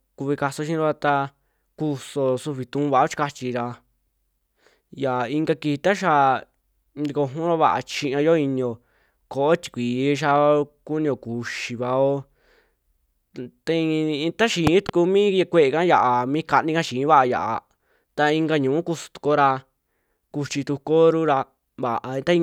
kuvi kasaao xiiru ra ataa kusuo suvii tuu vaao chikachi ra, yaa ika kixii ta xaa ntukojuun vaa chiiña yioo iniyo ko'o tikuii xiaao kunio kuxivao ntai i taa xi'í tuku mi ya kue'e ya'á mi kaniika xiiva'a ya'á ta ika ñu'u kusutukuo ra kuchi tukuorura va'a ta